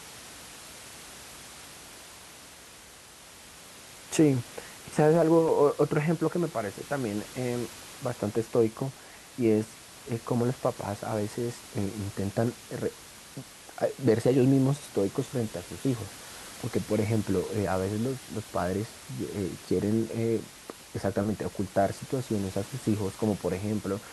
Sí, y sabes algo, O- otro ejemplo que me parece también em, bastante estoico y es eh, cómo los papás a veces eh, intentan eh, re- a- verse a ellos mismos estoicos frente a sus hijos, porque por ejemplo, eh, a veces los, los padres eh, quieren eh, exactamente ocultar situaciones a sus hijos, como por ejemplo